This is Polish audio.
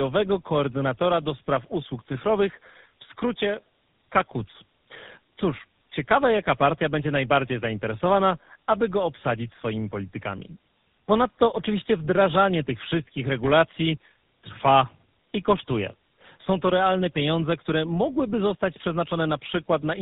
Krajowego Koordynatora do Spraw Usług Cyfrowych, w skrócie KAKUC. Cóż, Ciekawe, jaka partia będzie najbardziej zainteresowana, aby go obsadzić swoimi politykami. Ponadto, oczywiście, wdrażanie tych wszystkich regulacji trwa i kosztuje. Są to realne pieniądze, które mogłyby zostać przeznaczone na przykład na